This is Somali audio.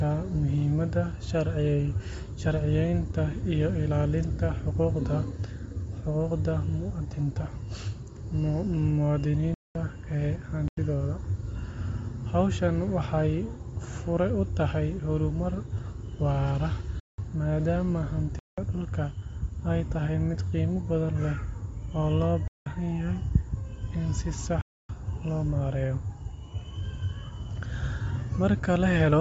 muhiimadda sharciyeynta iyo ilaalinta xuquuqda muwaadiniinta ee hantidooda. Hawshan waxay fure u tahay horumar waara, maadaama hantida dhulka ay tahay mid qiimo badan leh oo loo baahan yahay in si sax loo maareeyo. Marka la helo